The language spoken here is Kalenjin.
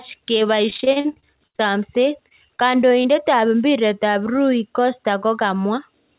ngepaishen samset,"Kandoitet ap piret ap Rui Costa kokomwa.